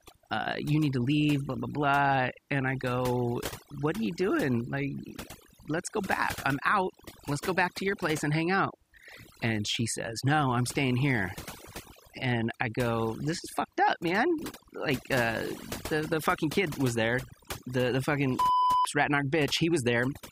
uh, you need to leave." Blah blah blah. And I go, "What are you doing? Like, let's go back. I'm out. Let's go back to your place and hang out." And she says, "No, I'm staying here." And I go, "This is fucked up, man. Like, uh, the the fucking kid was there, the the fucking ratnog bitch. He was there."